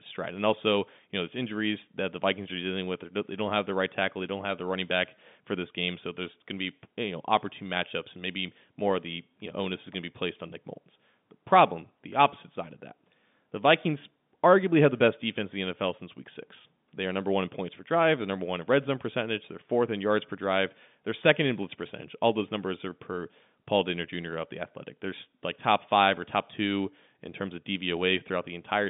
its stride. And also, you know, there's injuries that the Vikings are dealing with. They don't have the right tackle. They don't have the running back for this game. So there's going to be you know opportune matchups, and maybe more of the you know onus is going to be placed on Nick Mullens. The problem, the opposite side of that, the Vikings arguably have the best defense in the NFL since Week Six. They are number one in points per drive. They're number one in red zone percentage. They're fourth in yards per drive. They're second in blitz percentage. All those numbers are per Paul Dehner Jr. of the Athletic. There's like top five or top two in terms of DVOA throughout the entire